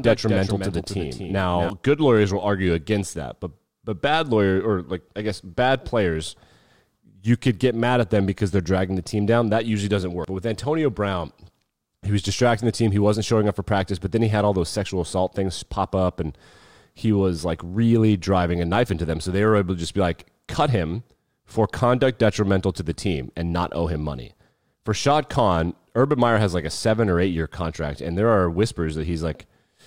conduct detrimental to the team. Now, good lawyers will argue against that, but but bad lawyer or like I guess bad players, you could get mad at them because they're dragging the team down. That usually doesn't work. But with Antonio Brown, he was distracting the team. He wasn't showing up for practice, but then he had all those sexual assault things pop up, and he was like really driving a knife into them. So they were able to just be like, cut him for conduct detrimental to the team and not owe him money for Shad Khan, Urban Meyer has like a seven or eight year contract, and there are whispers that he's like,